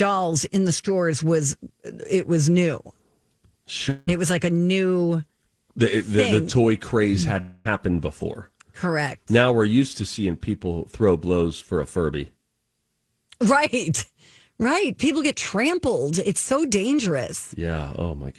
dolls in the stores was it was new. Sure. It was like a new the, the, the toy craze hadn't happened before. Correct. Now we're used to seeing people throw blows for a Furby. Right. Right. People get trampled. It's so dangerous. Yeah. Oh my